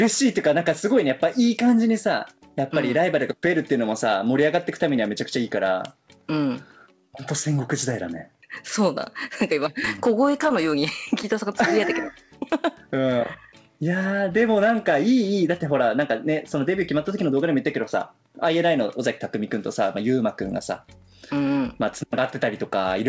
嬉しいっていうかなんかすごいねやっぱいい感じにさやっぱりライバルが増えるっていうのもさ、盛り上がっていくためにはめちゃくちゃいいからうんほんと戦国時代だねそうだなんか今、うん、小声かのように 聞いたさんがつぶやいたけどうんいやでもなんかいいいいだってほらなんかねそのデビュー決まった時の動画でも言ったけどさ INI の尾崎匠んとさ、まあ、ゆうまんがさ、うんまあ、つながってたりとかいろ